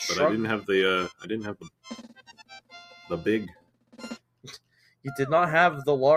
Shrug? But I didn't have the, uh, I didn't have the... The big. you did not have the